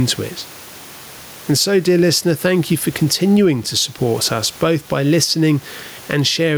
into it. And so, dear listener, thank you for continuing to support us both by listening and sharing